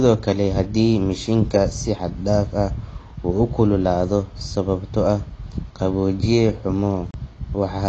Sidoo kale, haddii mishiinka si xad dhaaf ah u kululaado sababtoo ah qaboojiye xumo, waxaa